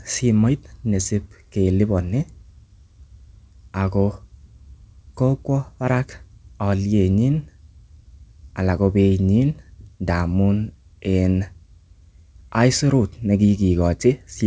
simoit nesib keliponi ago kokwo barak olyenyin anan ko beinyin ndamun en aisurut ne kikochi